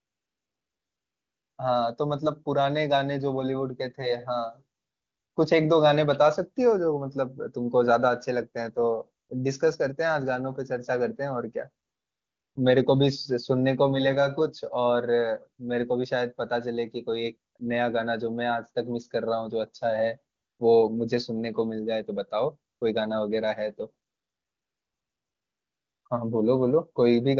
हाँ तो मतलब पुराने गाने जो बॉलीवुड के थे हाँ कुछ एक दो गाने बता सकती हो जो मतलब तुमको ज्यादा अच्छे लगते हैं तो डिस्कस करते हैं आज गानों पे चर्चा करते हैं और क्या मेरे को भी सुनने को मिलेगा कुछ और मेरे को भी शायद पता चले कि कोई एक नया गाना जो मैं आज तक मिस कर रहा हूँ जो अच्छा है वो मुझे सुनने को मिल जाए तो बताओ कोई गाना वगैरह है तो हाँ बोलो बोलो कोई भी